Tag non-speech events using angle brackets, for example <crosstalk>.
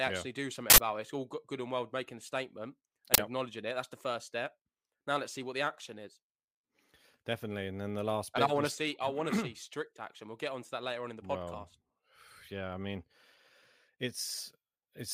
actually yeah. do something about it. It's all good and well making a statement and yeah. acknowledging it. That's the first step. Now let's see what the action is. Definitely, and then the last. And I want to was... see. I want to see <clears throat> strict action. We'll get onto that later on in the podcast. Well, yeah, I mean, it's it's